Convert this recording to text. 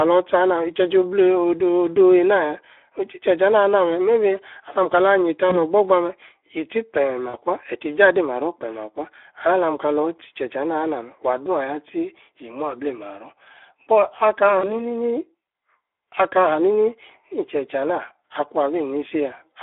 kalor ii-itchi anah-meh, ii-it che-tche oblei-ooh-dooh odoooh eina-yab, ii-tche-tche an-na-meh may-bi-alam-kalor, ah, nyeita-nor-gbogba-meh, yi-tchi kpeem akwua, iti-jra-di-maror kpeem akwua, alam-kalor ii-achi tche-tche ana-ah-na-meh, wa-du-ayah tchiii, yi-muabli maror, but akor-ahanini aka-hanini-ni-t-che-che-anah akwua-bi-nisi-yah,